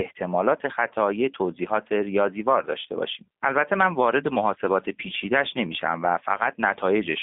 احتمالات خطایی توضیحات ریاضیوار داشته باشیم البته من وارد محاسبات پیچیدش نمیشم و فقط نتایجش